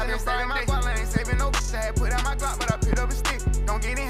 I done saving my wallet, I ain't saving no I had put out my Glock, but I picked up a stick. Don't get in